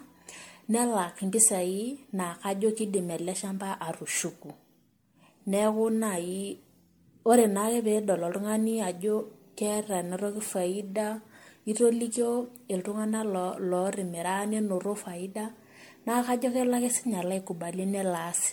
nelak mpisai naa kajo kiidim ele shamba atushuku. Neeku nai ore naake peedol oltung'ani ajo keeta ena toki faida itolioko iltung'anak lootimira ninoto faida naa kajo kelo ake sinye alo ai kubali nelo aas